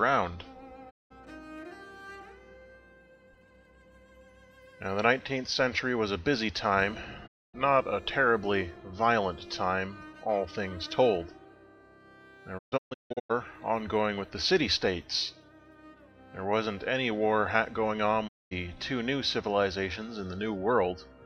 around. Now, the 19th century was a busy time, not a terribly violent time, all things told. There was only war ongoing with the city states, there wasn't any war going on the two new civilizations in the New World,